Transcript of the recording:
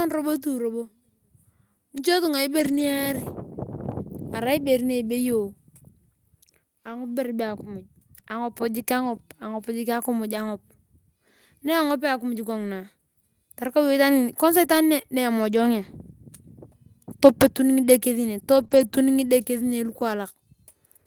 tanyam robo retired kon paka akwaar lobeyo epressure toting epressure toting amakibalanangare ibere nibeyo epressure egogong saan akimentaingare ibore be epressure saan alotunga aluyakatar emaisha lokagongon. Ngutunga lu emojongito akirumentaingare egogong saana. Lanmyuni iyong haan akimentaingare epressure ngolo egogong kotere maybe atamario itaan ngini eraki ibere be epressure